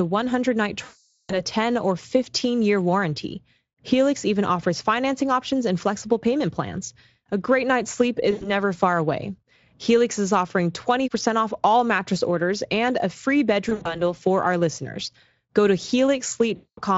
a 100 night 10 or 15 year warranty. Helix even offers financing options and flexible payment plans. A great night's sleep is never far away. Helix is offering 20% off all mattress orders and a free bedroom bundle for our listeners. Go to helixsleep.com